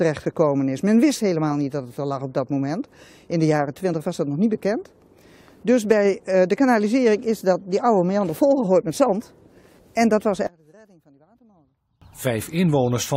terechtgekomen is. Men wist helemaal niet dat het er lag op dat moment. In de jaren 20 was dat nog niet bekend. Dus bij eh, de kanalisering is dat die oude meander volgegooid met zand. En dat was eigenlijk de redding van die watermolen. Vijf inwoners van